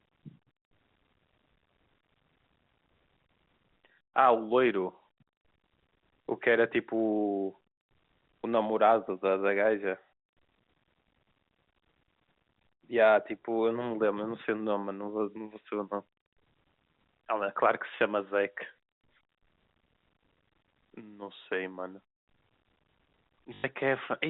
Ah, o loiro. O que era tipo o, o namorado da, da gaja. E há tipo, eu não me lembro, eu não sei o nome, mano, não vou, não vou saber o nome. Ela, claro que se chama Zac. Não sei, mano. Zac Efron.